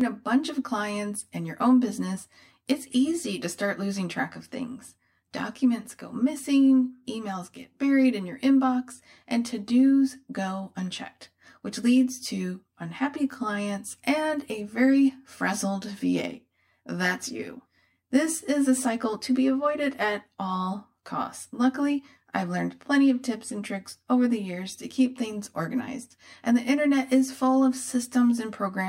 a bunch of clients and your own business, it's easy to start losing track of things. Documents go missing, emails get buried in your inbox, and to dos go unchecked, which leads to unhappy clients and a very frazzled VA. That's you. This is a cycle to be avoided at all costs. Luckily, I've learned plenty of tips and tricks over the years to keep things organized, and the internet is full of systems and programs